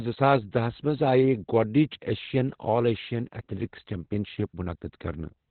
زٕ ساس دہس منٛز آیہ گۄڈٕنچ ایشین آل ایشین ایتھلیٹکسِ چیمپین شپ منعقد کرنہٕ۔